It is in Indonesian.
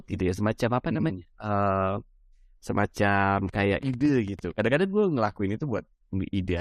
gitu ya, semacam apa namanya? Uh, semacam kayak ide gitu. Kadang-kadang gue ngelakuin itu buat ide